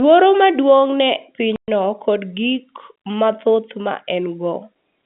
Luor maduong’ ne pinyno kod gik mathoth ma en-go.